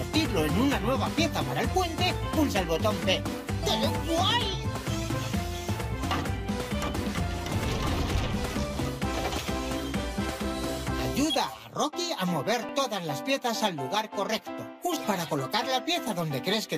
convertirlo en una nueva pieza para el puente, pulsa el botón B. ¡Qué Ayuda a Rocky a mover todas las piezas al lugar correcto. Justo para colocar la pieza donde crees que